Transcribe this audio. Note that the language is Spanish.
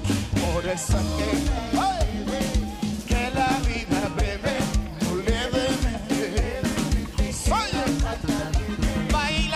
por eso que.